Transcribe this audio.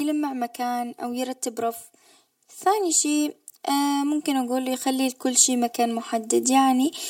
يلمع مكان او يرتب رف ثاني شي اه ممكن اقول يخلي لكل شي مكان محدد يعني